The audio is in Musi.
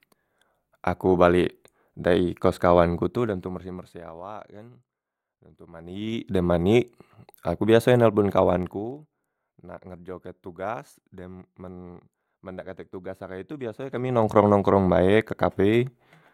aku balek dayi kos kawanku dem tu merseh- merseh awak kan, dem tu manik dem manik, aku biaso e telpon kawan aku nak ngerjoke tugas dem men men dak katek tugas ahai itu biaso e kami nongkrong- nongkrong bae ke kape